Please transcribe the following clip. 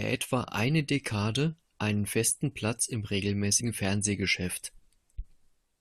etwa eine Dekade einen festen Platz im regelmäßigen Fernsehgeschäft.